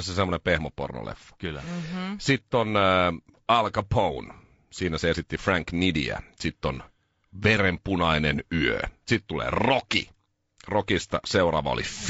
se semmoinen pehmopornoleffa. Kyllä. Mm-hmm. Sitten on äh, Al Capone. Siinä se esitti Frank Nidia. Sitten on Verenpunainen yö. Sitten tulee Rocky. Rockista seuraava oli